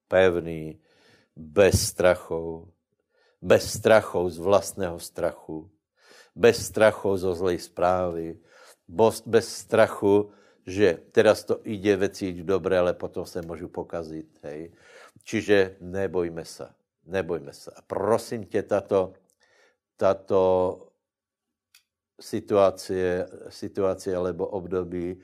pevný, bez strachu, bez strachu z vlastného strachu, bez strachu zo zlej zprávy, bez strachu, že teraz to ide veci dobré, ale potom se můžu pokazit. Hej. Čiže nebojme se, nebojme se. A prosím tě, tato, tato situace, situace alebo období